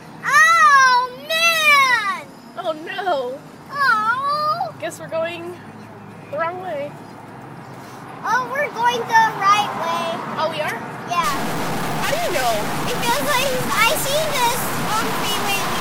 Oh, man. Oh, no. Oh. Guess we're going the wrong way. Oh, we're going the right way. Oh, we are? Yeah. How do you know? Because seen this on freeway